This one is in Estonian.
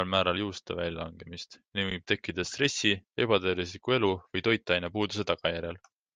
määral juuste väljalangemist ning võib tekkida stressi, ebatervisliku elu või toitainepuuduse tagajärjel.